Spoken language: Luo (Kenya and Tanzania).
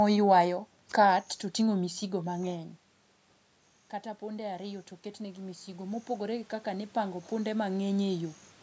oyuayo kat to oting'o misigo mang'eny kata punde ariyo to oket negi misigo mopogore gi kaka ne ipango punde mang'eny eyo